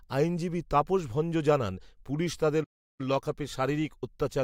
আইনজীবী তাপস ভঞ্জ জানান পুলিশ তাদের লক আপে শারীরিক অত্যাচার